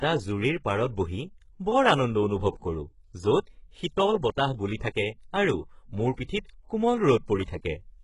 এটা জুৰিৰ পাৰত বহি বৰ আনন্দ অনুভৱ কৰো য’ত শীতল বতাহ বলি থাকে আৰু মোৰ পিঠিত কোমল ৰ’দ পৰি থাকে।